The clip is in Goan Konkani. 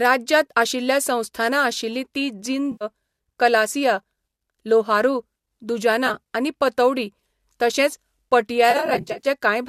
राज्यांत आशिल्ल्या संस्थानां आशिल्लीं तीं जिंद, कलसिया, लोहारू, दुजाना आनी पतौडी, तशेंच पटियाला राज्याचे कांय